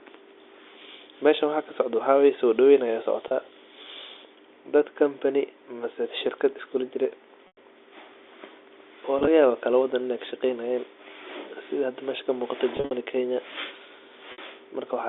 Meeshan wax kasocdo waxawaye soo daweyn aya socotaa. Daad company mis shirkad askulajire oo lagayawo kal wadaan inay kashegeynayeen sidha hada meesha ka muqato Germany, Kenya. Marka waxa